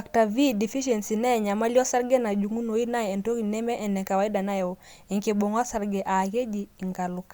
factor V deficiency naa enyamali osarge najungunoyu naa entoki nemee enekawaida nayau enkibunga osarge(nkalukat)